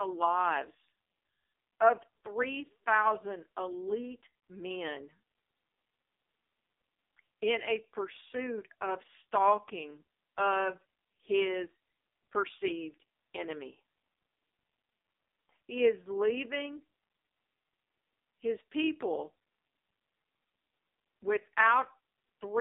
lives of 3,000 elite men in a pursuit of stalking of his perceived enemy. He is leaving his people without